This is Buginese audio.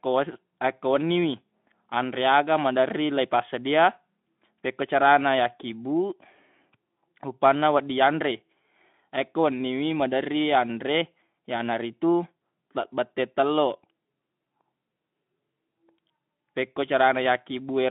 akko was- akko wenni wi anre aga maderri leipassedia fekko carana yakkibbuq uppanna wedding yanre yekko wenni wi maderri yanre yanaritu ta bette telloq fekko carana yakkebbuq